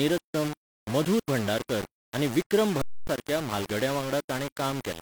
रत्नम, मधुर भंडारकर आनी विक्रम भट्टा सारक्या म्हालगड्यां वांगडा ताणें काम केलां.